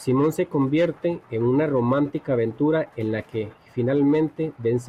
Simon, se convierte en una romántica aventura en la que, finalmente, vence